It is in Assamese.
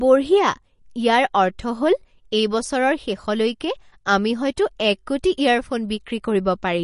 বঢ়িয়া! ইয়াৰ অৰ্থ হল এই বছৰৰ শেষলৈকে আমি হয়তো এক কোটি ইয়াৰফোন বিক্ৰী কৰিব পাৰিম!